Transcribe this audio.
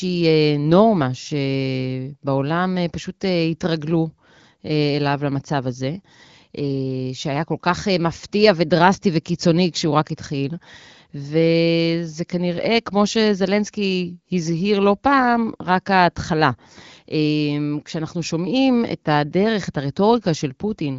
אה, נורמה שבעולם אה, פשוט אה, התרגלו אה, אליו למצב הזה, אה, שהיה כל כך אה, מפתיע ודרסטי וקיצוני כשהוא רק התחיל. אה, וזה כנראה, כמו שזלנסקי הזהיר לא פעם, רק ההתחלה. אמ, כשאנחנו שומעים את הדרך, את הרטוריקה של פוטין